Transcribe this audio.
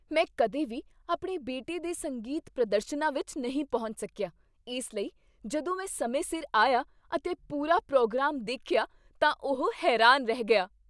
ਮੈਂ ਕਦੇ ਵੀ ਆਪਣੇ ਬੇਟੇ ਦੇ ਸੰਗੀਤ ਪ੍ਰਦਰਸ਼ਨਾਂ ਵਿੱਚ ਨਹੀਂ ਪਹੁੰਚ ਸਕਿਆ, ਇਸ ਲਈ ਜਦੋਂ ਮੈਂ ਸਮੇਂ ਸਿਰ ਆਇਆ ਅਤੇ ਪੂਰਾ ਪ੍ਰੋਗਰਾਮ ਦੇਖਿਆ ਤਾਂ ਉਹ ਹੈਰਾਨ ਰਹਿ ਗਿਆ।